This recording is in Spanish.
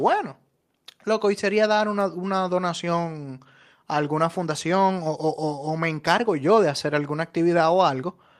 bueno. Loco, y sería dar una, donación a alguna fundación o, o, me encargo yo de hacer alguna actividad o algo.